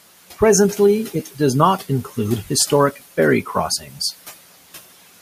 Presently it does not include historic ferry crossings.